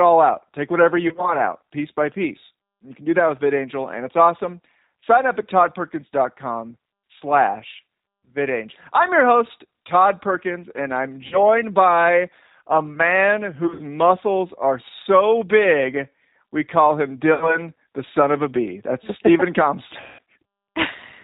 all out. Take whatever you want out, piece by piece. And you can do that with VidAngel, and it's awesome. Sign up at toddperkins.com slash VidAngel. I'm your host, Todd Perkins, and I'm joined by a man whose muscles are so big, we call him Dillon, the son of a bee. That's Stephen Comstock.